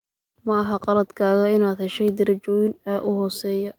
Ma aha khaladkaaga inaad heshay darajooyin aa uu xooseya.